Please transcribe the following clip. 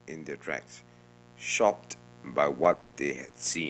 in their tracks shocked by what they had seen